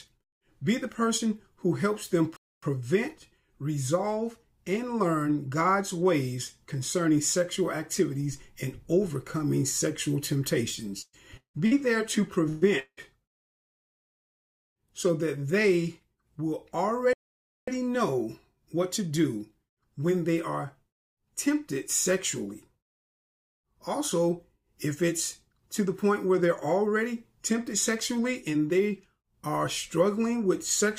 Be the person who helps them prevent, resolve, and learn God's ways concerning sexual activities and overcoming sexual temptations. Be there to prevent so that they will already know what to do when they are tempted sexually. Also, if it's to the point where they're already tempted sexually and they are struggling with sexual